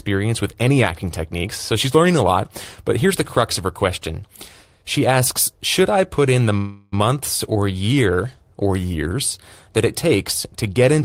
experience with any acting techniques. So she's learning a lot. But here's the crux of her question. She asks, should I put in the months or year or years that it takes to get into